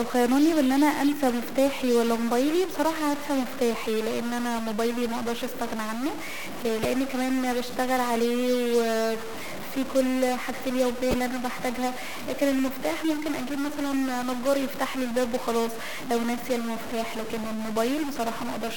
خيروني بين أن انا انسي مفتاحي أو موبايلي بصراحه هنسي مفتاحي لا انا موبايلي ده مقدرش استغنى عنه لان كمان بشتغل عليه واااا وفي كل حاجتي اليوميه الي انا يحتاجها لاكن المفتاح اجيب مثلا نجار يفتحلي الباب وخلاص لو ناسيه المفتاح لاكن الموبايل بصراحه مقدرش